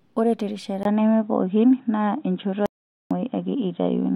Ore terishata neme pookin, naa enchoto namoi ake eitayuni.